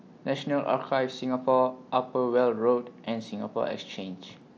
National Archives Singapore Upper Weld Road and Singapore Exchange